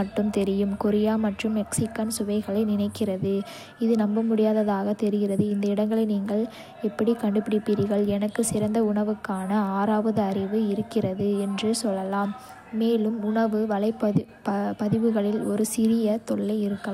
மட்டும் தெரியும். கொரிய மற்றும் மெக்சிகன் சுவைகளை நினைக்கிறது. இது நம்பமுடியாததாகத் தெரிகிறது! இந்த இடங்களை நீங்கள் எப்படிக் கண்டுபிடிப்பீர்கள். எனக்கு சிறந்த உணவுக்கான ஆறாவது அறிவு இருக்கிறது என்று சொல்லலாம். மேலும் உணவு வலைப்பதிவுகளில் ஒரு சிறிய தொல்லை